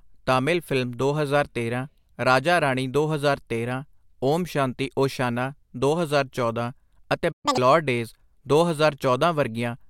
film) ਦੋ ਹਜ਼ਾਰ ਤੇਰਾਂ , ਰਾਜਾ-ਰਾਣੀ ਦੋ ਹਜ਼ਾਰ ਤੇਰਾਂ , ਓਮ ਸ਼ਾਂਤੀ ਓਸ਼ਾਨਾ ਦੋ ਹਜ਼ਾਰ ਚੌਦਾ ਅਤੇ ਬੰਗਲੌਰ ਡੇਜ਼ ਦੋ ਹਜ਼ਾਰ ਚੌਦਾ ਵਰਗੀਆਂ